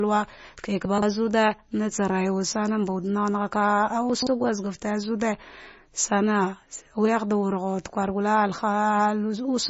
halwa kadiba zata rawa sone mbawude eh aise gasket znde sama wayah dawura wude kwar gule alhandlul hi oase